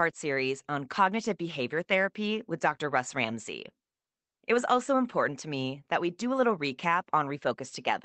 part series on cognitive behavior therapy with Dr. Russ Ramsay. It was also important to me that we do a little recap on Refocused Together,